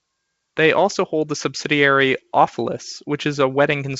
They also hold a subsidiary "Ofelis", which is a wedding